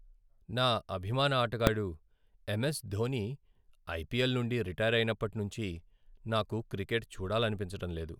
నా అభిమాన ఆటగాడు ఎం.ఎస్. ధోని ఐపిఎల్ నుండి రిటైర్ అయినప్పటి నుంచి, నాకు క్రికెట్ చూడాలనిపించడం లేదు.